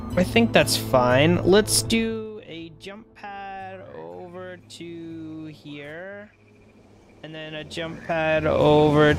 I think that's fine. Let's do a jump pad over to here. And then a jump pad over